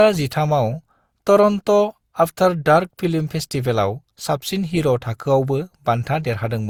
2013 आव Toronto after dark film फेस्टिवलआव साबसिन हिर' थाखोआवबो बान्था देरहादोंमोन।